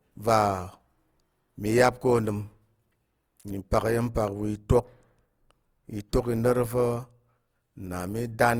va mi yap ka̱ ônəm mi pak iya̱m pak wa itok, itok i noro va̱ nna mí dan